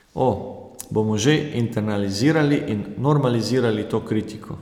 O, bomo že internalizirali in normalizirali to kritiko.